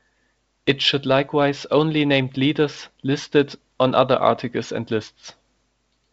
It should likewise only name leaders listed on other articles and lists.